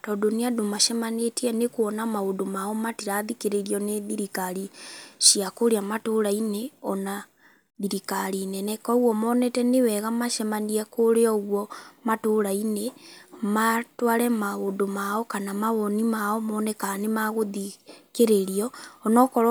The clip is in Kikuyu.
tondũ nĩ andũ macemanĩtie nĩ kuona maũndũ mao matirathikĩrĩrio nĩ thirikari cia kũũrĩ matũũra-inĩ, ona thirikari nene. Koguo monete nĩ wega macemanie kũũrĩa ũguo matũũra-inĩ, matũare maũndũ mao, kana mawoni mao mone kana nĩ magũthikĩrĩrio. Onokorwo